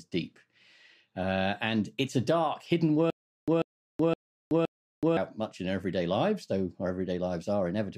deep. Uh, and it's a dark, hidden world about much in our everyday lives, though our everyday lives are